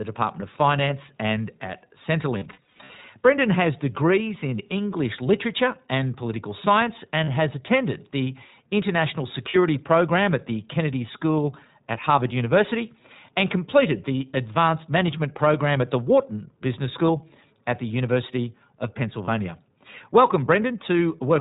the Department of Finance, and at Centrelink. Brendan has degrees in English literature and political science and has attended the International Security Program at the Kennedy School at Harvard University and completed the advanced management program at the Wharton Business School at the University of Pennsylvania. Welcome, Brendan, to Work